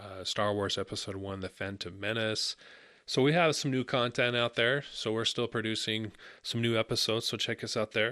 uh, Star Wars Episode One, The Phantom Menace. So we have some new content out there. So we're still producing some new episodes. So check us out there.